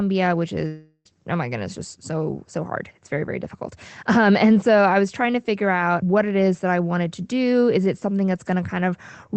Columbia, which is oh my goodness, just so, so hard. It's very, very difficult. Um, and so I was trying to figure out what it is that I wanted to do. Is it something that's going to kind of